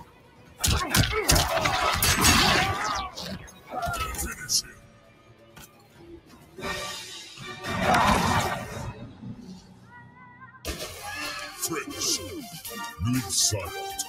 friends. Noob Saibot